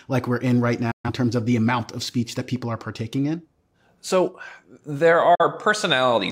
like we're in right now terms of the amount of speech that people are partaking in? So there are personality